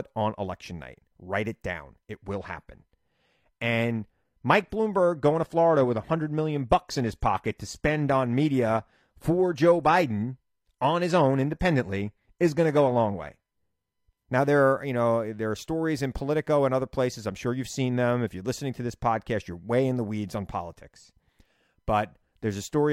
it on election night. Write it down. It will happen. And Mike Bloomberg going to Florida with 100 million bucks in his pocket to spend on media for Joe Biden on his own independently is going to go a long way. Now there are, you know, there are stories in Politico and other places. I'm sure you've seen them. If you're listening to this podcast, you're way in the weeds on politics. But there's a story